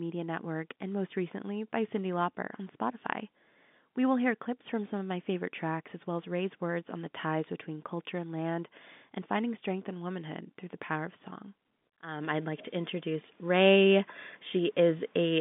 Media Network, and most recently by Cyndi Lauper on Spotify. We will hear clips from some of my favorite tracks, as well as Raye's words on the ties between culture and land and finding strength and womanhood through the power of song. Um, I'd like to introduce Raye. She is a